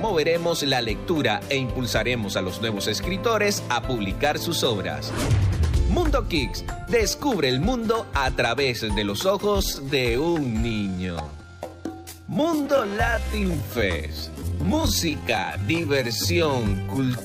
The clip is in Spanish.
promoveremos la lectura e impulsaremos a los nuevos escritores a publicar sus obras. Mundo Kicks, descubre el mundo a través de los ojos de un niño. Mundo Latin Fest, música, diversión,